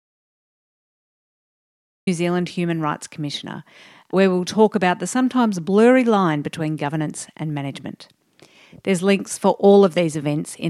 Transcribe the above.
New Zealand Human Rights Commissioner, where we'll talk about the sometimes blurry line between governance and management. There's links for all of these events in